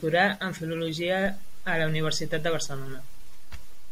doctorar en Filologia a la Universitat de Barcelona.